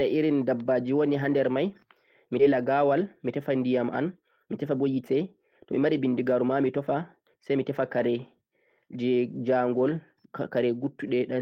irin dabbaji woni nander ladde mai, me lagawal, me tefan ndiyam am be yeete tomi mari bindigaru ma sai mi tefa kare je njagol kare guttuɗe